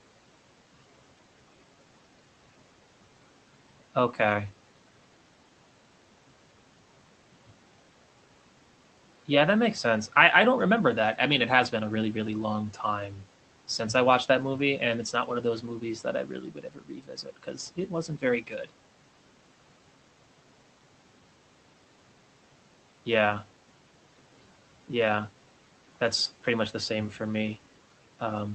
Okay. Yeah, that makes sense. I, I don't remember that. I mean, it has been a really, really long time since I watched that movie, and it's not one of those movies that I really would ever revisit because it wasn't very good. Yeah, yeah, that's pretty much the same for me. Um,